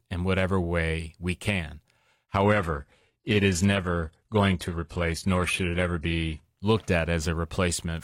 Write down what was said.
in whatever way we can. However, it is never going to replace, nor should it ever be looked at as a replacement